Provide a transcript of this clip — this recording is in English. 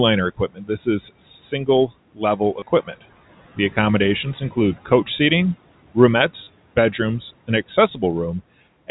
Viewliner equipment. This is single level equipment. The accommodations include coach seating, roomettes, bedrooms, an accessible room,